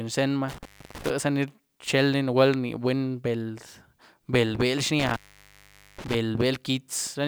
xtenma, riezaní rchelní nugwel rní buny beld, beld bél xíah, beld bél quietz, ra